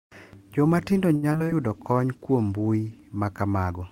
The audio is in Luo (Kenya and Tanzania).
Joma tindo nyalo yudo kony kuom mbui ma kamago.